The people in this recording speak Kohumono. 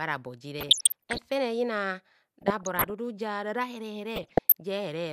bhara bo jere efene eyina rabo radudu ja ra ra herehere jehere